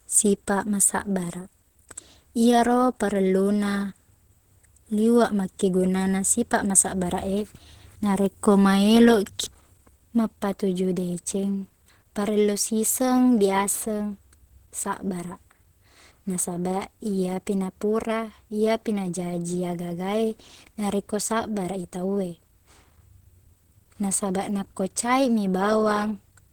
Sipaq masabbaraq iyaro parelluna liweq makkegunana sipaq masabbaraq e narekko maelokkiq mappatuju deceng parellu siseng diaseng sabbaraq nasabaq iyapi napura iyapi najaji agaga e narekko sabbaraq i tau e nasabaq nako caiqmi bawang